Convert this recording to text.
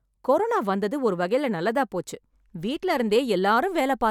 corona வந்தது ஒரு வகையில நல்லதா போச்சு, வீட்ல இருந்தே எல்லாரும் வேல